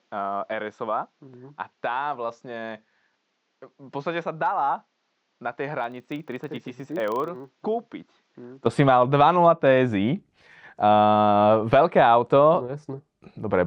uh, eh, RS-ová. Mm-hmm. A tá vlastne v podstate sa dala na tej hranici 30 tisíc eur mm-hmm. kúpiť. Mm-hmm. To si mal 2.0 TSI, uh, veľké auto. No, jasne. Dobre,